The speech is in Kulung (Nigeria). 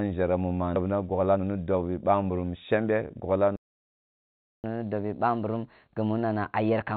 nʒhere ma manang gaban gogla noni dobi bamburum ni shembe gogla noni ddebbi ba mbrurm gimun na na a yer